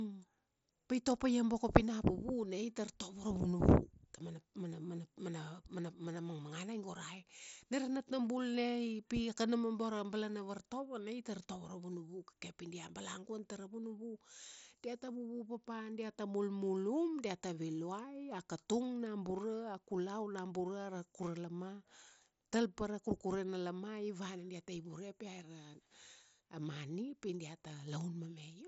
pai topaia boko pina vuvu, na itar tovo ra vunuvu. Tau mana, mana, mana, mana, mana mangmangana ai go ra e. Na ra natnabul na, i pi ia kanama bo ra balana vartovo, na itar tovo ra vunuvu kake pi dia balaguan tara vunuvu, diata vuvu papa, diata mulmulum, diata viluai, a katung na bura, a kulau na bura ara kura lama. Tal pa ra kurkurene na lama ivana diata ivure pi aira, a mani pi diata laun mame.